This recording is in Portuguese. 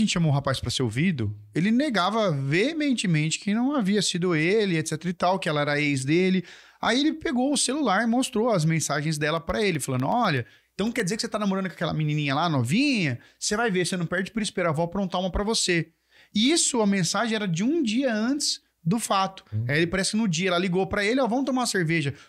gente chamou o rapaz para ser ouvido, ele negava veementemente que não havia sido ele, etc e tal, que ela era ex dele. Aí ele pegou o celular e mostrou as mensagens dela para ele, falando: "Olha, então quer dizer que você tá namorando com aquela menininha lá novinha? Você vai ver, você não perde por esperar, vou aprontar uma para você". E isso, a mensagem era de um dia antes do fato. Hum. Aí ele parece que no dia ela ligou para ele, ó, vamos tomar uma cerveja.